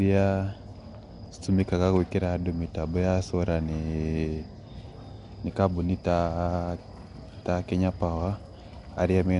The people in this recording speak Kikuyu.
citũmĩkaga gwĩkĩra solar nĩ kambuni ta Kenya power arĩa mena